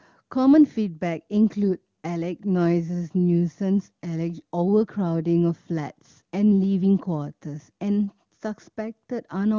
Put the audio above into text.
common feedback included alleged noises nuisance alleged overcrowding of flats and living quarters and suspected